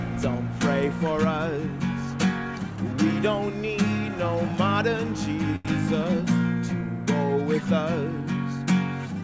don't pray for us. We don't need no modern Jesus with us.